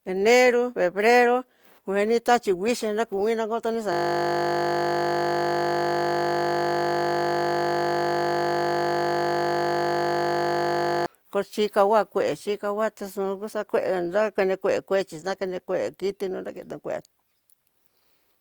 enero febrero mini tachí nguixhii naku nguina kota ni xa kochika kua kué, xhikangua te xun kuxa kué dakane kué kuéchi, nakenekué kitinro dakane kué.